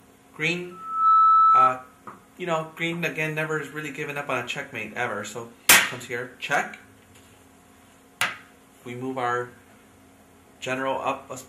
Green, uh, you know, green again never is really given up on a checkmate ever, so comes here, check. We move our general up a